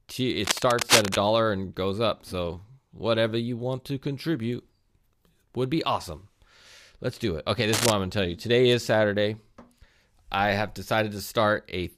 it starts at a dollar and goes up. So whatever you want to contribute would be awesome. Let's do it. Okay, this is what I'm going to tell you. Today is Saturday. I have decided to start a